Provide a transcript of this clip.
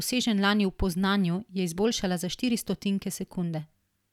dosežen lani v Poznanju, je izboljšala za štiri stotinke sekunde.